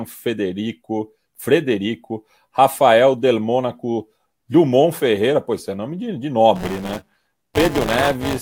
Federico, Frederico, Rafael Del Mônaco, Dumont Ferreira, pois é nome de, de nobre, né? Pedro Neves,